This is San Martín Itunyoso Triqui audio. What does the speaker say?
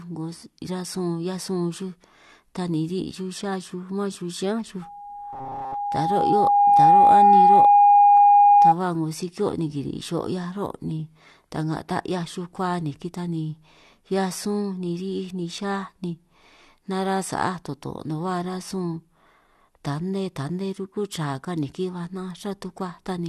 'ngo rasun 'hiaj sun xuj ta ni ri' xuj xa xuj man xuj xiñán xuj, ta ro' 'hio' taj run' anin ro' ta ba 'ngo si kihio' ni kiri' xo' hiaj ro' ta'nga ta 'hiaj xukua niki ta, ni 'hiaj sunj ni ri'ij ni xa ni nara sa'aj toto' nunj ba rasun ta nne ta nne rukú ra kaniki ba naanj ruhua tukuaj, ta ni